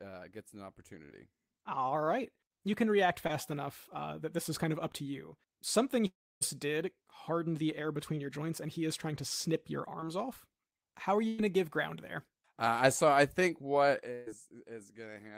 uh, gets an opportunity. All right. You can react fast enough uh, that this is kind of up to you. Something just did hardened the air between your joints, and he is trying to snip your arms off. How are you going to give ground there? Uh, I saw. I think what is is going to